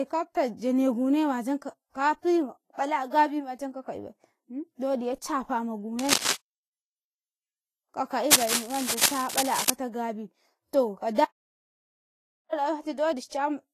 kafta jane gunaima janka kafi ma ɗale a gabima jan ka kaibai dowodiye cafama gunain ka ka'iba mandi caƃala a aka gabi to ka dama rayuwaci dowodi ca cam